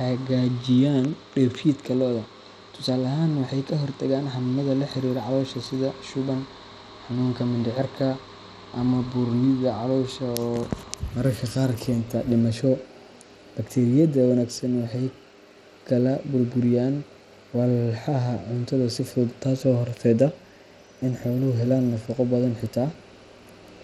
hagaajiyaan dheefshiidka lo’da. Tusaale ahaan, waxay ka hortagaan xanuunnada la xiriira caloosha sida shuban, xanuunka mindhicirka, ama buurnida caloosha oo mararka qaar keenta dhimasho. Bakteeriyada wanaagsan waxay kala burburiyaan walxaha cuntada si fudud, taasoo horseedda in xooluhu helaan nafaqo badan xitaa